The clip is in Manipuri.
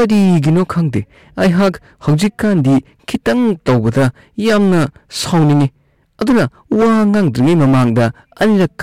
ꯀꯔꯤꯒꯤꯅꯣ ꯈꯪꯗꯦ, ꯑꯩꯍꯥꯛ ꯍꯧꯖꯤꯛꯀꯥꯟꯗꯤ ꯈꯤꯇꯪ ꯇꯧꯕꯗ ꯌꯥꯝꯅ ꯁꯥꯎꯅꯤꯡꯉꯤ ꯑꯗꯨꯅ ꯋꯥ ꯉꯥꯡꯗ꯭ꯔꯤꯉꯩ ꯃꯃꯥꯡꯗ ꯑꯅꯤꯔꯛ